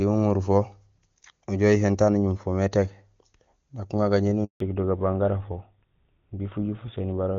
uŋorul fo ujoow uyihéén taan uñunfo mé étéék, nak uŋaar gañéni nutéék gabang gara fo imbi fuju fuséni barogé